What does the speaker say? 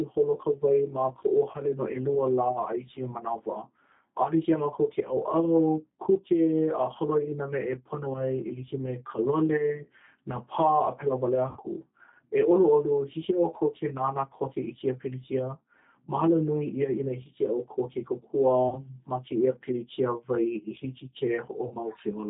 holo ka wai ma koʻu hale no ʻelua lā a i kēia manawa. ʻAʻole hiki iā mākou ke ʻauʻau, kuke, a holoi i nā mea e pono ai e like me ka lole, nā pā, pēlā wale aku. E ʻoluʻolu, hiki iā ʻoukou ke nānā koke i kēia pilikia? Mahalo nui ʻia inā hiki iā ʻoukou ke kōkua ma kēia pilikia wai i hiki ke hoʻomau i ke